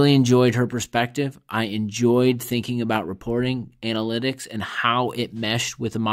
enjoyed her perspective. I enjoyed thinking about reporting, analytics, and how it meshed with the